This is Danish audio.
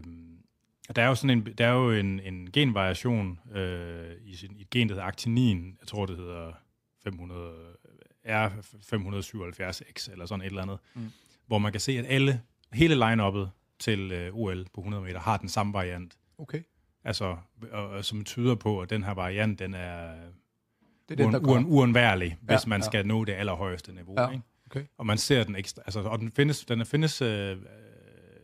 der er jo sådan en, der er jo en, en genvariation øh, i, sin, i et gen, der hedder actinin. Jeg tror, det hedder 500, R577X eller sådan et eller andet. Mm. Hvor man kan se, at alle, hele line-uppet til øh, OL på 100 meter har den samme variant. Okay. Altså, og, og, som tyder på, at den her variant, den er det er den, uen, uen, uundværlig, hvis ja, man ja. skal nå det allerhøjeste niveau. Ja. Ikke? Okay. Og man ser den ekstra, altså, og den findes, den findes øh, øh,